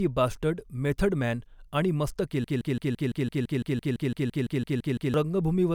bastard, Method Man आणि Masta किल्ला रंगभूमीवरची